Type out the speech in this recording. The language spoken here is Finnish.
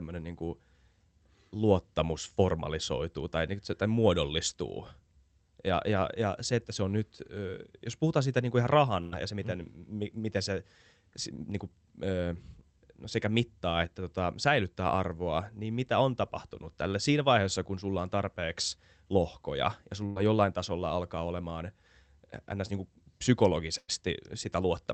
tämmöinen kuin niinku luottamus formalisoituu tai, niin, tai muodollistuu. Ja, ja, ja se, että se on nyt, jos puhutaan siitä niin kuin ihan rahana ja se, miten, mm. miten se niin kuin, no sekä mittaa että tota, säilyttää arvoa, niin mitä on tapahtunut tälle siinä vaiheessa, kun sulla on tarpeeksi lohkoja ja sulla jollain tasolla alkaa olemaan ns. Niin kuin psykologisesti sitä luottamusta.